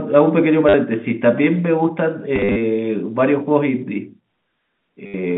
hago un pequeño paréntesis. También me gustan eh, varios juegos indie. Eh,